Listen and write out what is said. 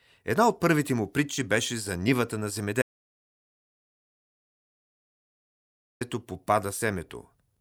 Една от първите му притчи беше за нивата на земеделец. където попада семето –